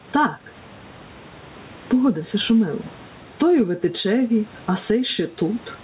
так, — погодився Шумило. — Той у Витичеві, а сей ще тут.